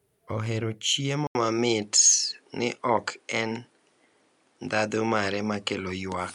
Ohero chiemo mamit ni ok en ndhadhu mare ma kelo ywak